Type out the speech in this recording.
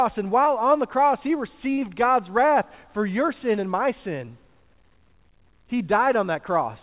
and while on the cross, he received God's wrath for your sin and my sin. He died on that cross,